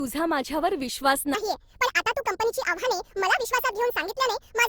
तुझा माझ्यावर विश्वास नाहीये, पण आता तू कंपनीची आव्हाने मला विश्वासात घेऊन सांगितल्याने माझं